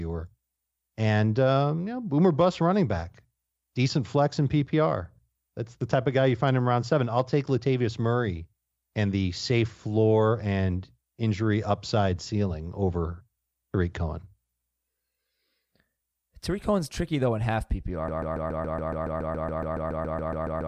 fewer and um, you know, boomer bust running back, decent flex in PPR. That's the type of guy you find in round seven. I'll take Latavius Murray and the safe floor and injury upside ceiling over Tarik Cohen. Tarik Cohen's tricky though in half PPR.